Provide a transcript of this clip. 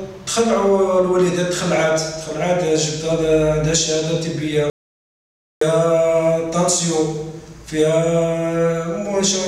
تخلعوا الوالده تخلعات تخلعات جبت عندها شهاده طبيه فيها طانسيون فيها ما شنو